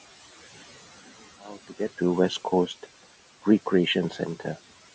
Please Tell Me How to get to West Coast Recreation Centre